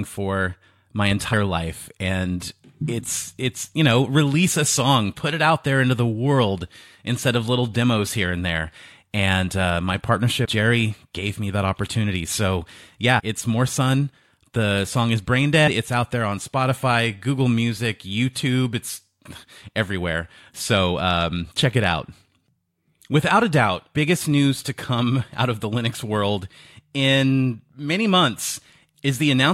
for my entire life, and it's it's you know release a song, put it out there into the world instead of little demos here and there. And uh, my partnership Jerry gave me that opportunity. So yeah, it's more sun. The song is brain dead. It's out there on Spotify, Google Music, YouTube. It's everywhere. So um, check it out. Without a doubt, biggest news to come out of the Linux world in many months is the